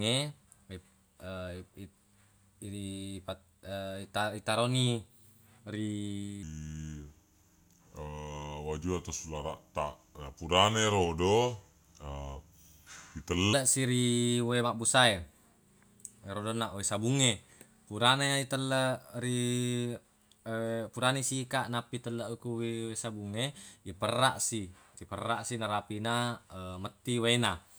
i- ripat- ita- itaronni ri wajue atau sularaqtaq. Na purana erodo, na itellessi ri uwai mabbusae ero onnaq uwai sabungnge purana itelleq ri purana isikaq nappa itelleq ku ki sabungnge iperraq si iperraq si narapina metti uwaina